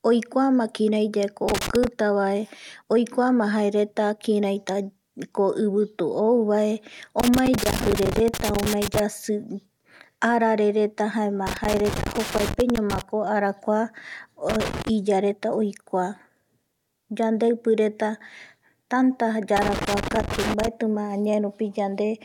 oikuama kiraiyaveko okitavae oikuama jaereta kiraitako ivitu outavae omae yajirereta omae yasi, arare reta jaema jaereta jokuae peñomako arakua iyareta oikua yandeiireta tanta yarakuakatu mbaetima añaverupi yande